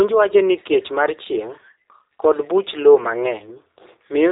wacho ni kech mar chieng' koda buch lowo mang'eny, miyo